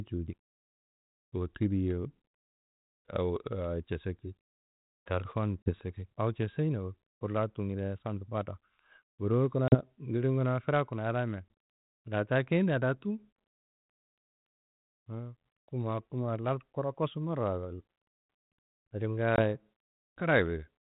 cuwudi, wotirriye awo casaki telfon casaki awo casayina bo. Ku lartungedea sandu marrawayit. Burowu kuna ngilingu firakun a la mia larta keyendea da tunu. Ku ma ku ma lartu kura kosu marrawayit walkuno adi ngaaye krayi.